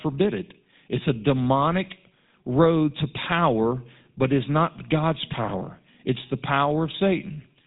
forbid it. It's a demonic road to power, but it's not God's power. It's the power of Satan.